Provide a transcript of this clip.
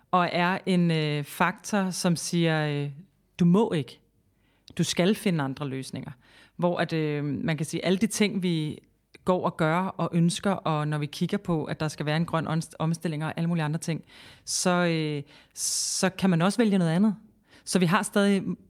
og er en øh, faktor, som siger, øh, du må ikke. Du skal finde andre løsninger. Hvor at, øh, man kan sige, alle de ting, vi går og gør og ønsker, og når vi kigger på, at der skal være en grøn omstilling og alle mulige andre ting, så, øh, så kan man også vælge noget andet. Så vi har stadig